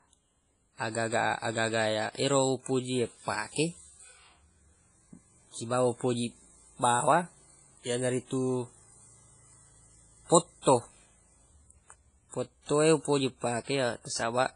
agaga agaga yero upojie pake sibawa upoji bawa yanaritu potto fottu e upoji pake ya- nasabaq